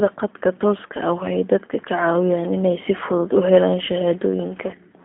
khadka tooska ah waxay dadka ka caawiyaan inay si fudud u helaan shahaadooyinka.